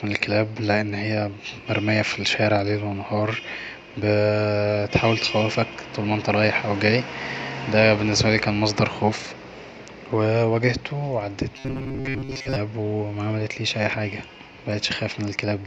من الكلاب لأن هي مرمية في الشارع ليل ونهار ب بتحاول تخوفك طول ما انت رايح أو جاي دا بالنسبالي كان مصدر خوف وواجهته وعديت من جمب الكلاب ومعملتليش اي حاجة مبقيتش اخاف من الكلاب